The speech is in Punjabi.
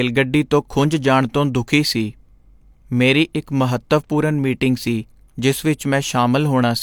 ਰੇਲਗੱਡੀ ਤੋਂ ਖੁੰਝ ਜਾਣ ਤੋਂ ਦੁਖੀ ਸੀ, ਮੇਰੀ ਇੱਕ ਮਹੱਤਵਪੂਰਨ ਮੀਟਿੰਗ ਸੀ ਜਿਸ ਵਿੱਚ ਮੈਂ ਸ਼ਾਮਲ ਹੋਣਾ